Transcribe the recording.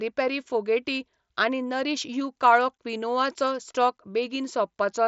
peri फोगेटी आनी nourish you काळो क्विनोआ चो स्टॉक बेगीन सोंपपाचो